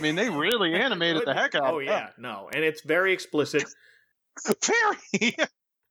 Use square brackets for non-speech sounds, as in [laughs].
mean, they really [laughs] animated the heck out. Oh yeah, no, and it's very explicit. [laughs] very. [laughs]